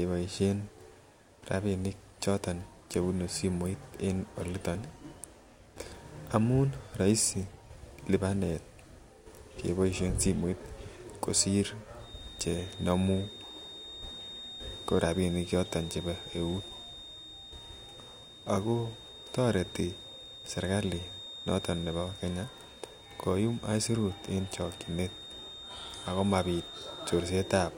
keboisien amuun raisi keboisien simoit kosir chenamu ko rabinik choton chebo eut. Ako toreti serkalit noton nebo Kenya ih koyum aisurut en chakchinet akomabit chorset .